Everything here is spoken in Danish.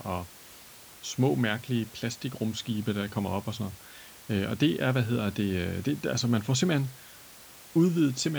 og små mærkelige plastikrumskibe, der kommer op og sådan noget. Øh, og det er, hvad hedder det, øh, det, altså man får simpelthen udvidet simpelthen